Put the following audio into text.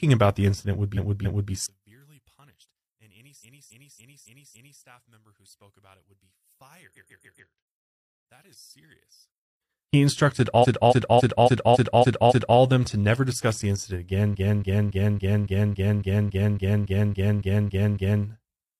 about the incident would be severely punished, and any staff member who spoke about it would be fired. That is serious. He instructed all of them to never discuss the incident again,